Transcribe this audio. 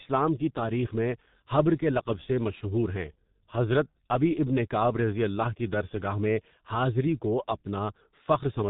اسلام کی تاریخ میں حبر کے لقب سے مشہور ہیں، حضرت ابی ابن کعبؓ کی درسگاہ میں حاضری کو اپنا فخر